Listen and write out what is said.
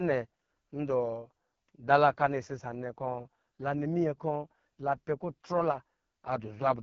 nnɛ ndɔ dala ɔka nɛ isia wanɛ kɔ la nɔ minyɛ kɔ la pɛ kɔ ɔtrɔ la adu zwa